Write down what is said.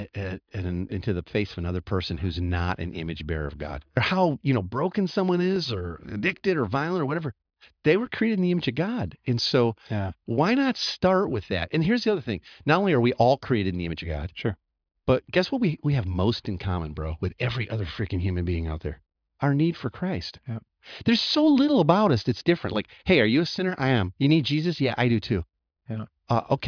at, at an, into the face of another person who's not an image bearer of God, or how you know broken someone is, or addicted, or violent, or whatever. They were created in the image of God, and so yeah. why not start with that? And here's the other thing: not only are we all created in the image of God, sure, but guess what? We we have most in common, bro, with every other freaking human being out there: our need for Christ. Yeah. There's so little about us that's different. Like, hey, are you a sinner? I am. You need Jesus? Yeah, I do too. Yeah. Uh, okay.